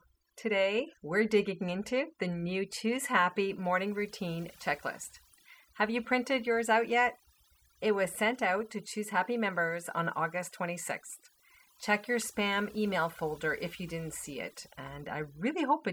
Today, we're digging into the new Choose Happy Morning Routine Checklist. Have you printed yours out yet? It was sent out to Choose Happy members on August 26th. Check your spam email folder if you didn't see it, and I really hope it